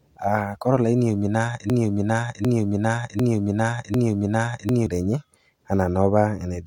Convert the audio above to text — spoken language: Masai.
Kore olaini oimina enye anaa noopa